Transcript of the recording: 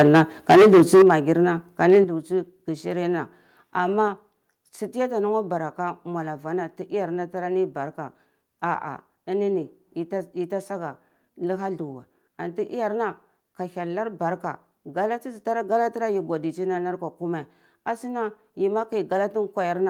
na kadi luhtsi maggi na kadi luhsi gishirin na amma su tiya ta mwar bara aka mwalar vwarna ti iyar na tara nei barka ah ah ini ni yi ta saga laha tulu wa antu iyar na ka hyel nar barka gala ti zi tara gala tira yi gudichini anar ka kume ashuna yi ma keh gala nwayir na